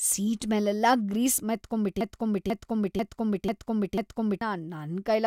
seat ಮೇಲೆಲ್ಲ grease ಮೆತ್ಕೊಂಬಿಟಿದೆ.. ನನ್‌